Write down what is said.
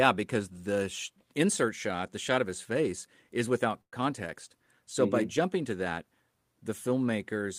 because the sh- insert shot, the shot of his face, is without context. So mm-hmm. by jumping to that, the filmmakers